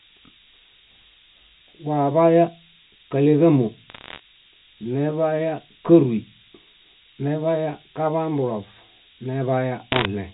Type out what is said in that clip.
. Waḃaya káleġamo, neḃaya káruy, neḃaya kambuloos, neḃaya oɭẽ.